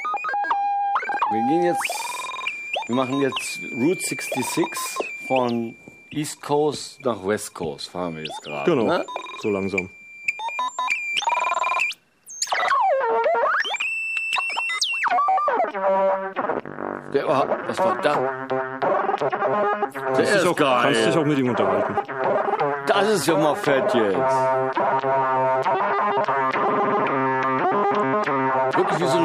Wir gehen jetzt, wir machen jetzt Route 66 von East Coast nach West Coast, fahren wir jetzt gerade. Genau, ne? so langsam. Der, oh, was war das? das ist auch, geil. Kannst dich auch mit ihm unterhalten. Das ist ja mal fett jetzt. Wirklich wie so eine